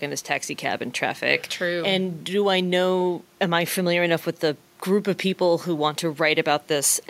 in this taxi cab in traffic? True. And do I know, am I familiar enough with the group of people who want to write about this